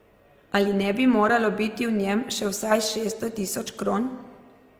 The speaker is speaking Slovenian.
Ali ne bi moralo biti v njem še vsaj šeststo tisoč kron?